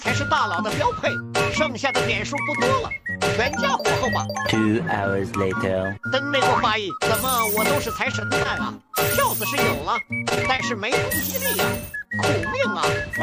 才是大佬的标配。剩下的点数不多了，全家火候吧。Two hours later，登内斗发亿，怎么我都是财神蛋啊？票子是有了，但是没攻击力啊，苦命啊！